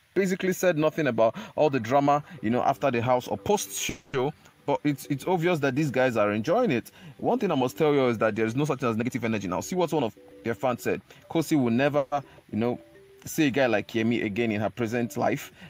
basically said nothing about all the drama, you know, after the house or post show but it's it's obvious that these guys are enjoying it. One thing I must tell you is that there is no such as negative energy. Now, see what one of their fans said. Khosi will never, you know, see a guy like Yemi again in her present life